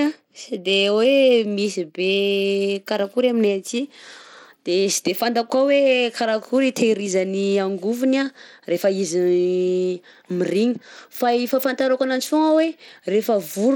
a tsy de hoe misy be karakory amineh aty de tsy de fantako koà hoe karakory hitehirizany angovony a rehefa izy mirigna fa fafantarako ananjy fogna hoe rehefa vorogna